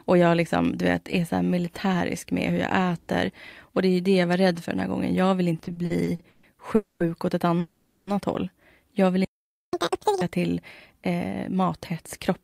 Och jag liksom, du vet, är så militärisk med hur jag äter. Och det är det jag var rädd för den här gången. Jag vill inte bli sjuk åt ett annat håll. Jag vill inte uppvigla till eh, mathets,